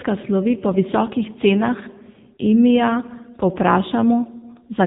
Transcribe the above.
slovi po visokih cenah, Emija povprašamo za